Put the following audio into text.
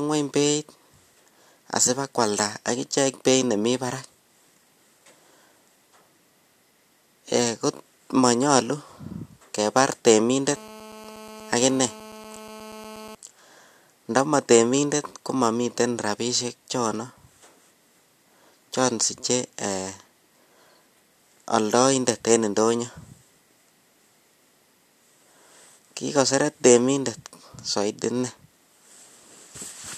ngweny beit asibakwalda akichek beit nemi barak. Komanyalu kebar temindet ak inne. Ndamatemindet ko mamiten rapisiek chono, chon siche ee aldoindet en indonyo. Kikoseret temindet saiti innei